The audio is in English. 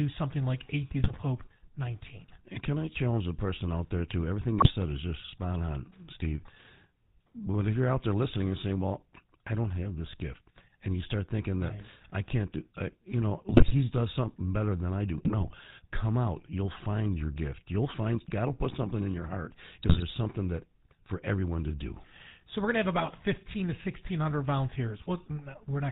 do something like Eight Days of Hope 19. can I challenge the person out there too? Everything you said is just spot on, Steve. But if you're out there listening and saying, well, I don't have this gift, and you start thinking that right. I can't do, I, you know, he's does something better than I do. No, come out. You'll find your gift. You'll find God will put something in your heart because there's something that for everyone to do. So we're gonna have about fifteen to sixteen hundred volunteers. Well, no, we're not